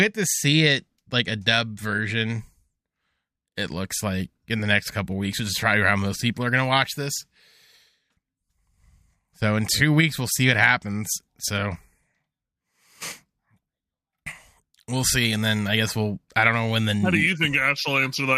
get to see it like a dub version. It looks like in the next couple weeks, which is probably around most people are going to watch this. So in two weeks, we'll see what happens. So we'll see, and then I guess we'll. I don't know when the. How do you think Ash will answer that